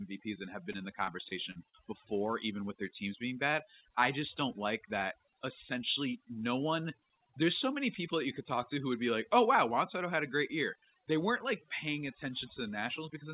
MVPs and have been in the conversation before, even with their teams being bad. I just don't like that essentially no one there's so many people that you could talk to who would be like, oh, wow, Soto had a great year. They weren't like paying attention to the Nationals because the